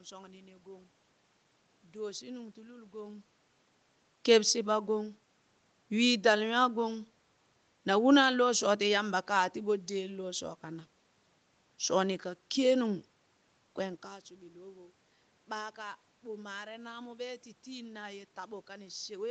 shong ni ne gong, dooshi nungti lul gong, kep shiɓa gong, ywii dal nywaa gong na unaan loo shoti yamba ka aa tiɓo deen loo shoo kanak, shooni ka kenung kween ka shuɓi loɓo. Ɓaaka ɓo maare naamuɓe ti tii na ye taɓo kani sheweɓo